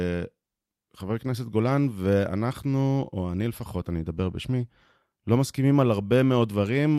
שחבר הכנסת גולן ואנחנו, או אני לפחות, אני אדבר בשמי, לא מסכימים על הרבה מאוד דברים,